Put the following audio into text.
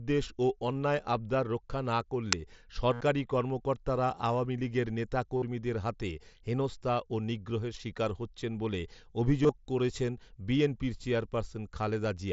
নির্দেশ ও অন্যায় আবদার রক্ষা না করলে সরকারি কর্মকর্তারা আওয়ামী লীগের নেতা কর্মীদের হাতে হেনস্তা ও নিগ্রহের শিকার হচ্ছেন বলে অভিযোগ করেছেন বিএনপির চেয়ারপারসন খালেদা জিয়া